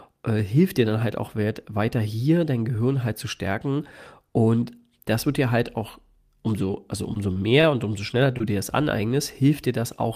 äh, hilft dir dann halt auch wert, weiter hier dein Gehirn halt zu stärken und das wird dir halt auch umso, also umso mehr und umso schneller du dir das aneignest, hilft dir das auch